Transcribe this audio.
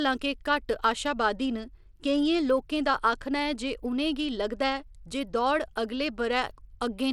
हालां के, घट्ट आशावादी न, केइयें लोकें दा आखना ऐ जे उ'नें गी लगदा ऐ जे दौड़ अगले ब'रै अग्गें